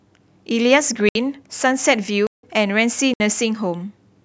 Elias Green Sunset View and Renci Nursing Home